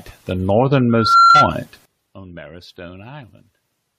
the northernmost point on Marrowstone Island.